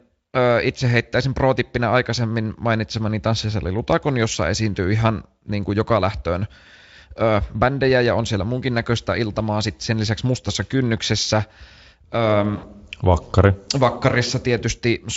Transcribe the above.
itse heittäisin pro-tippinä aikaisemmin mainitsemani tanssisali Lutakon, jossa esiintyy ihan niin kuin joka lähtöön ö, bändejä ja on siellä munkin näköistä iltamaa. Sitten sen lisäksi Mustassa kynnyksessä. Ö, Vakkari. Vakkarissa tietysti,